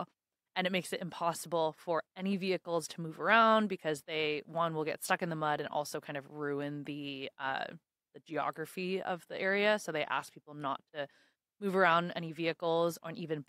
And it makes it impossible for any vehicles to move around because they, one, will get stuck in the mud and also kind of ruin the, uh, the geography of the area. So they ask people not to move around any vehicles on even